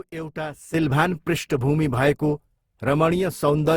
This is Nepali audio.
एउटा सिल्भान पृष्ठभूमि भएको रमणीय सौन्दर्य